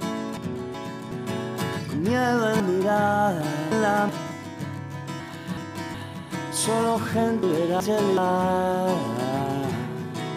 miedo en la mirada. Solo gente liberada